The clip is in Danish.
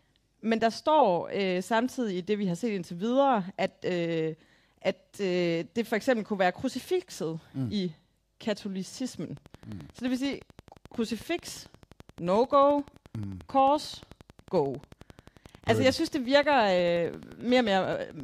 Men der står øh, samtidig i det, vi har set indtil videre, at, øh, at øh, det for eksempel kunne være krucifixet mm. i katolicismen. Mm. Så det vil sige, krucifix, no-go, mm. kors, go. Altså, jeg synes, det virker øh, mere og mere øh,